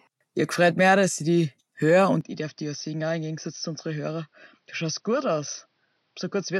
Ihr gefreut mich auch, dass ich die höre und ich darf dir singen, auch im Gegensatz zu unseren Hörern. Du schaust gut aus. Hab so gutes